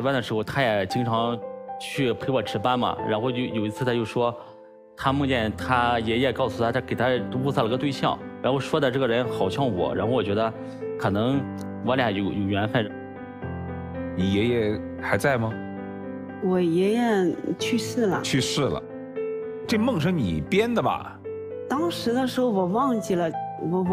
班的时候，他也经常去陪我值班嘛。然后就有一次他就说，他梦见他爷爷告诉他，他给他物色了个对象，然后说的这个人好像我，然后我觉得可能我俩有有缘分。你爷爷还在吗？我爷爷去世了。去世了。这梦是你编的吧？当时的时候我忘记了，我